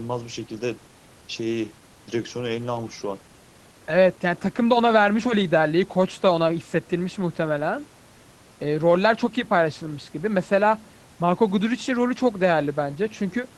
bir şekilde şeyi direksiyonu eline almış şu an. Evet yani takım da ona vermiş o liderliği. Koç da ona hissettirmiş muhtemelen. E, roller çok iyi paylaşılmış gibi. Mesela Marco Guduric'in rolü çok değerli bence. Çünkü